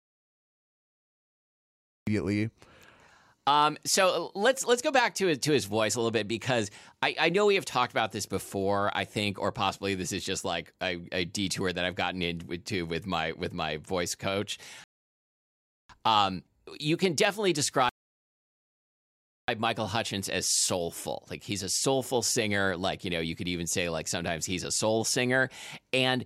immediately. Um, so uh, let's let's go back to his, to his voice a little bit because I, I know we have talked about this before, I think, or possibly this is just like a, a detour that I've gotten into with my with my voice coach. Um, you can definitely describe Michael Hutchence as soulful. Like he's a soulful singer. Like, you know, you could even say like sometimes he's a soul singer. And